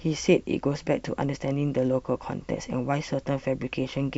he said it goes back to understanding the local context and why certain fabrications